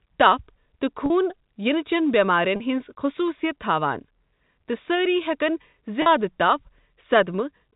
تپھ تہٕ خوٗن یِنچٮ۪ن بٮ۪مارِٮ۪ن ہٕنٛز خصوٗصیت تھاوان تہٕ سٲرۍ ہیكن زِیٛادٕ تپھ، صدمہٕ